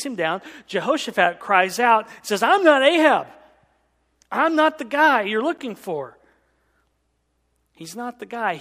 him down, Jehoshaphat cries out, says, I'm not Ahab. I'm not the guy you're looking for. He's not the guy.